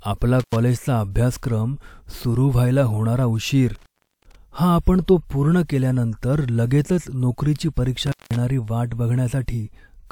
आपला कॉलेजचा अभ्यासक्रम सुरू व्हायला होणारा उशीर हा आपण तो पूर्ण केल्यानंतर लगेचच नोकरीची परीक्षा घेणारी वाट बघण्यासाठी